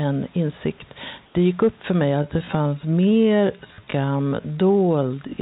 en insikt. Det gick upp för mig att det fanns mer skam dold i